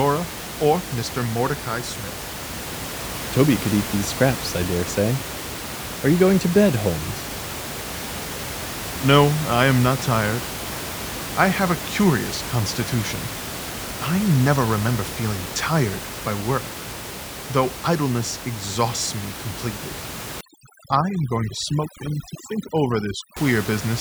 Aurora or Mr. Mordecai Smith. Toby could eat these scraps, I dare say. Are you going to bed, Holmes? No, I am not tired. I have a curious constitution. I never remember feeling tired by work, though idleness exhausts me completely. I am going to smoke and to think over this queer business